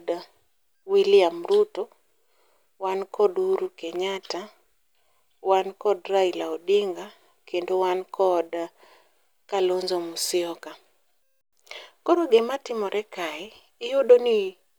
William Ruto, wan kod Uhuru Kenyatta, wan kod Raila Odinga kendo wan kod Kalonzo Musyoka. Koro gimatimore kae iyudoni